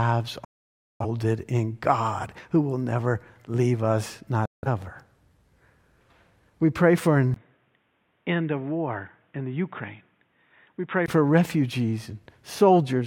lives enfolded in God, who will never leave us, not ever. We pray for an end of war in the Ukraine. We pray for refugees and soldiers